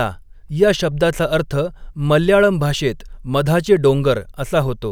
या शब्दाचा अर्थ मल्याळम भाषेत 'मधाचे डोंगर' असा होतो.